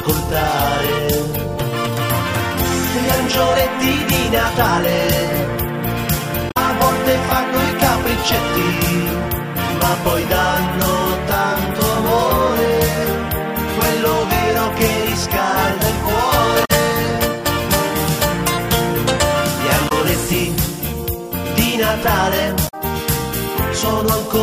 ascoltare. Gli angioletti di Natale a volte fanno i capriccetti, ma poi danno tanto amore, quello vero che riscalda. Natale sono ancora